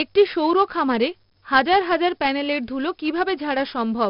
একটি সৌর খামারে হাজার হাজার প্যানেলের ধুলো কিভাবে ঝাড়া সম্ভব?